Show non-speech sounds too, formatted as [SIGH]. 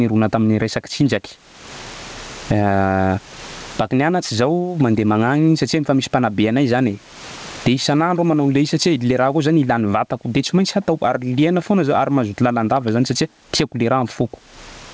nirona tamin'ny resaky tsinjaky. [HESITATION] Baka nianatsy zaho mandeha magnagny satsia fa misy mpanabe anay zany e, de isan'andro aho manao an'le izy satsia le raha koa zany ilan'ny vatako de tsy maintsy ataoko ary liana foana zaho ary mazoto lalandava zany [NOISE] satsia tiako le raha am'foko.